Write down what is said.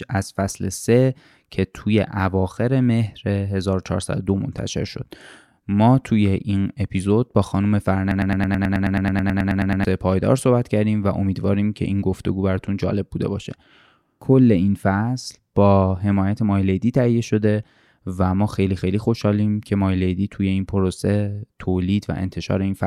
از فصل سه که توی اواخر مهر 1402 منتشر شد ما توی این اپیزود با خانم فرنک توسعه پایدار صحبت کردیم و امیدواریم که این گفتگو براتون جالب بوده باشه کل این فصل با حمایت مایلیدی تهیه شده و ما خیلی خیلی خوشحالیم که مایلیدی توی این پروسه تولید و انتشار این